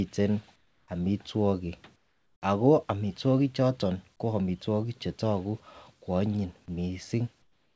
komiten Omitwokik ako omitwokik choton ko omitwokik chetoku ko onyiny missing